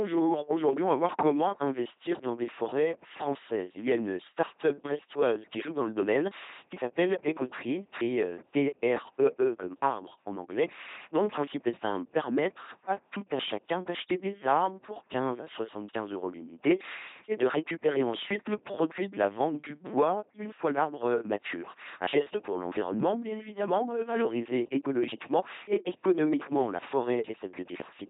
Bonjour, aujourd'hui on va voir comment investir dans des forêts françaises. Il y a une start-up brestoise qui joue dans le domaine qui s'appelle Ecotree, tri euh, T-R-E-E e comme arbre en anglais, dont le principe est simple, permettre à tout à chacun d'acheter des arbres pour 15 à 75 euros l'unité et de récupérer ensuite le produit de la vente du bois une fois l'arbre mature. Un geste pour l'environnement, bien évidemment, euh, valoriser écologiquement et économiquement la forêt et sa biodiversité.